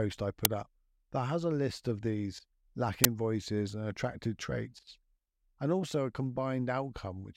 post I put up that has a list of these lacking voices and attracted traits and also a combined outcome, which